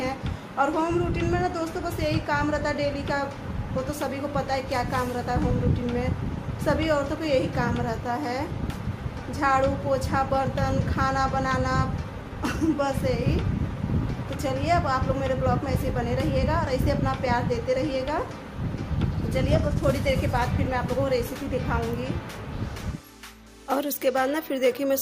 हैं और home routine में ना दोस्तों बस यही काम रहता है डेली का वो तो सभी को पता है क्या काम रहता है होम रूटीन में सभी औरतों को यही काम रहता है झाड़ू पोछा बर्तन खाना बनाना बस यही तो चलिए अब आप लोग मेरे ब्लॉग में ऐसे बने रहिएगा और ऐसे अपना प्यार देते रहिएगा तो चलिए बस थोड़ी देर के बाद फिर मैं आप लोगों को रेसिपी दिखाऊंगी और उसके बाद ना फिर देखिए मैं